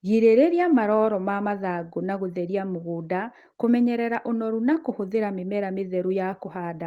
Gĩrĩria maroro mamathangũ nagũtheria mũgunda ,kũmenyerera ũnoru na kũhũthĩra mĩmera mĩtheru ya kũhanda.